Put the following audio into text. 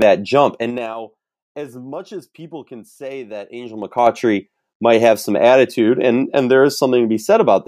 that jump. And now, as much as people can say that Angel McCoughtry might have some attitude, and and there is something to be said about